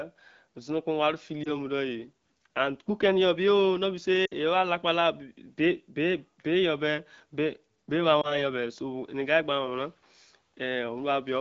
zinibo ware filli yoi. kene- yo- be yoi be la- kpa la- oh. guy beh gba de omene bq ani yoi